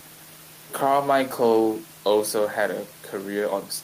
Carmichael also had a career on